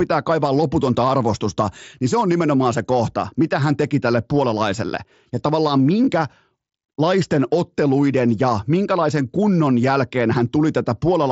pitää kaivaa loputonta arvostusta, niin se on nimenomaan se kohta, mitä hän teki tälle puolalaiselle. Ja tavallaan minkä laisten otteluiden ja minkälaisen kunnon jälkeen hän tuli tätä puolalaista